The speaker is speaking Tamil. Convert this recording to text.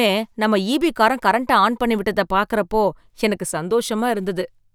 நம்ம ஈபி காரன் கரண்ட்டை ஆன் பண்ணி விட்டத பார்க்கறப்போ எனக்கு சந்தோஷமா இருந்தது